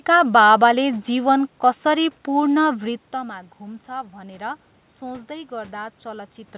बाबाले जीवन कसरी पूर्ण वृत्तमा घुम्छ भनेर सोच्दैगर्दा चलचित्र